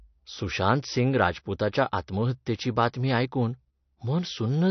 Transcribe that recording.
सुशांत सिंह राजपूताच्या आत्महत्येची बातमी आयकून मन सुन्न